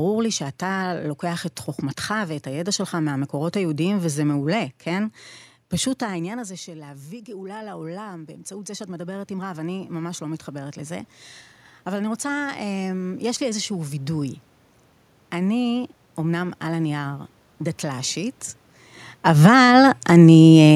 ברור לי שאתה לוקח את חוכמתך ואת הידע שלך מהמקורות היהודיים, וזה מעולה, כן? פשוט העניין הזה של להביא גאולה לעולם באמצעות זה שאת מדברת עם רב, אני ממש לא מתחברת לזה. אבל אני רוצה, אמ, יש לי איזשהו וידוי. אני אמנם על הנייר דתל"שית, אבל אני